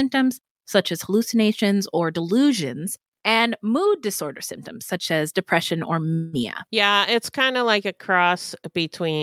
symptoms, such as hallucinations or delusions, and mood disorder symptoms such as depression or mania. Yeah, it's kind of like a cross between